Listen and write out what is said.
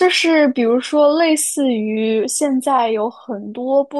就是比如说，类似于现在有很多不